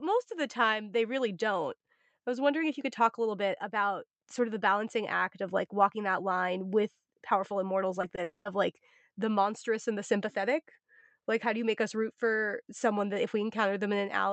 most of the time they really don't. I was wondering if you could talk a little bit about sort of the balancing act of like walking that line with powerful immortals like this of like the monstrous and the sympathetic. Like, how do you make us root for someone that if we encounter them in an alley